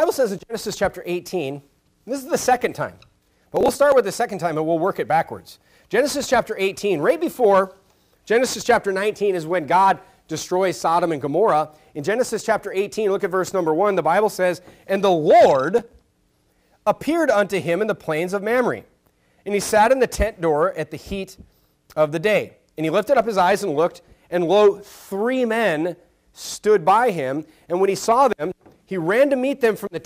Bible says in Genesis chapter 18, this is the second time, but we'll start with the second time and we'll work it backwards. Genesis chapter 18, right before Genesis chapter 19 is when God destroys Sodom and Gomorrah. In Genesis chapter 18, look at verse number 1, the Bible says, And the Lord appeared unto him in the plains of Mamre. And he sat in the tent door at the heat of the day. And he lifted up his eyes and looked, and lo, three men stood by him. And when he saw them, he ran to meet them from the